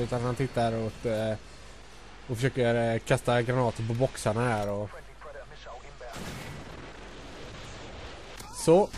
utan han tittar åt eh, och försöker eh, kasta granater på boxarna här och... Så,